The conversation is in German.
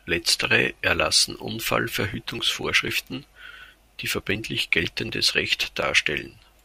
Letztere erlassen Unfallverhütungsvorschriften, die verbindlich geltendes Recht darstellen.